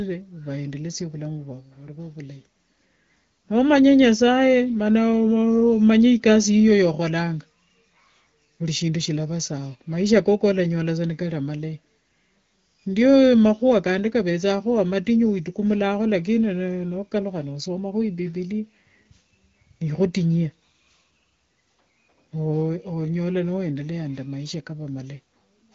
vayendelesie vulamu vwavo vuve vulai, nomanya nyasaye mana omanye ikasi yiyo yokholanga maisha koko olanyola saa mnkari amalayi ndio amakhuwa kandi kavethangakhowo matinyu witukumulangakho, lakini nokalukha nosomakho ibibilia nikhutinyia, onyola niwendelea nde maisha nkava malayi.